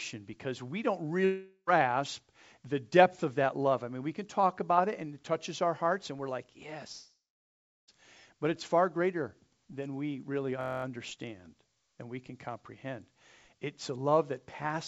because we don't really grasp the depth of that love. I mean, we can talk about it and it touches our hearts and we're like, yes, But it's far greater than we really understand and we can comprehend. It's a love that passes